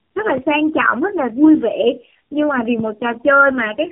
rất là sang trọng rất là vui vẻ nhưng mà vì một trò chơi mà cái